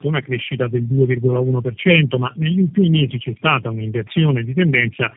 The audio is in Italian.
una crescita del 2,1%, ma negli ultimi mesi c'è stata un'inversione di tendenza